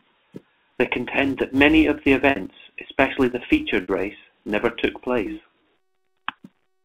They contend that many of the events, especially the featured race, never took place.